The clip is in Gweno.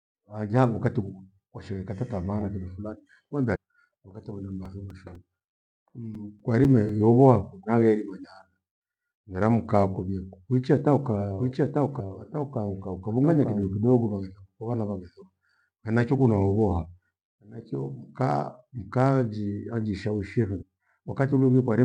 hanja wakatiwo washighe kata tamaa na kindo fulani, kwanza wakati mwenu ndio wasoma shule. Kwairime iyoghoha nagheriwa nyiliha mera mkaa kovieku kuicha ata ukaa- ata uka- uka ukabunghanya kidogo kidogo vaghenda uko vana vakithoma henachio kunaongoa henachio mkaa- mkaa njii- anjishaiwishi rukwenyi. Wakati ule ulekwarima